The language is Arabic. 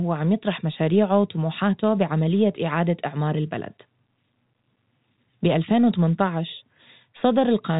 وهو عم يطرح مشاريعه وطموحاته بعملية إعادة إعمار البلد ب 2018 صدر القانون